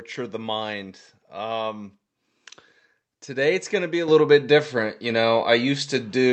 the Mind. Um, today it's going to be a little bit different. You know, I used to